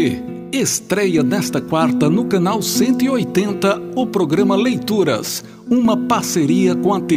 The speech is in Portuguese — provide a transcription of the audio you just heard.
Estreia nesta quarta no canal 180 o programa Leituras, uma parceria com a